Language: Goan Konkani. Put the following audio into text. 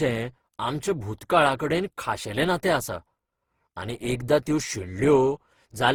आमच्या भुतकाळाकडेन खाशेलें नातें आसा, आनी एकदां त्यो शेणल्यो जाल्यार